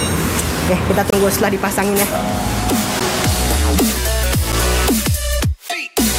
oke kita tunggu setelah dipasangin ya